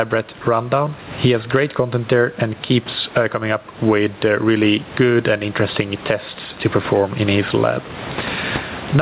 Rat Rundown. He has great content there and keeps uh, coming up with uh, really good and interesting tests to perform in his lab.